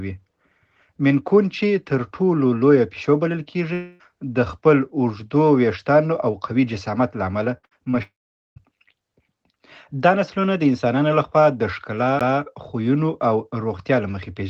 کوي. مین کون چې تر ټوله لویه پیشو بلل کیژی، د خپلو اوژدو ویشتانو او قوی جسامت له امله دا نسلونه د انسانانو لخوا د ښکلا،‌ خویونو او روغتیا له مخی